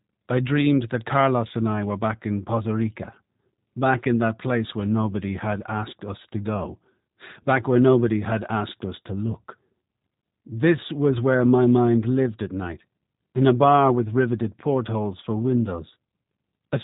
I dreamed that Carlos and I were back in Poza Rica, back in that place where nobody had asked us to go, back where nobody had asked us to look. This was where my mind lived at night, in a bar with riveted portholes for windows. A